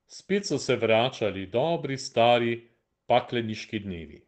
Spet so se vračali dobri stari pakleniški dnevi!